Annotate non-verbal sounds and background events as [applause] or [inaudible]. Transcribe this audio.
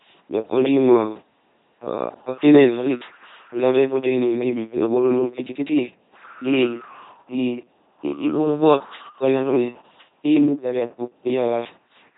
a kine [noise] narit. da re potei nandi mep navoro na urkiti kiti. i. i [noise] ivovot ka naronge ing taria